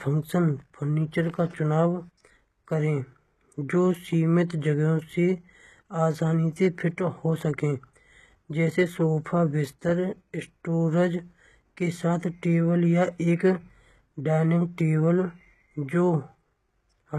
function furniture का चुनाव करें जो सीमित जगह से आसानी से फिट हो सके जैसे सोफा बिस्तर स्टोरेज के साथ केवल या एक डाइनिंग टेबल जो